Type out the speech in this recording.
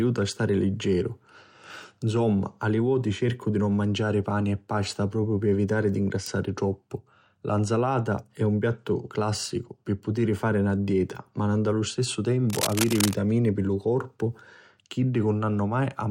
a stari liggeru. Nsumma a li voti cercu di nun manciari pani e pasta propriu pi evitari di ngrassari troppu, la nsalata è lu piattu classicu pi putiri fari na dieta ma nta lu stessu tempu aviri vitamini pi lu corpu, chiddi nun hannu mai a